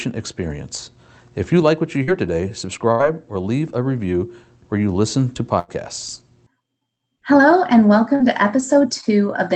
experience. If you like what you hear today, subscribe or leave a review where you listen to podcasts. Hello, and welcome to episode two of the